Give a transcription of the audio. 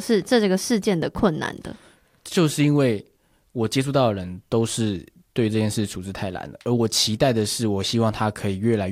是这这个事件的困难的？就是因为我接触到的人都是对这件事处之泰然了，而我期待的是，我希望它可以越来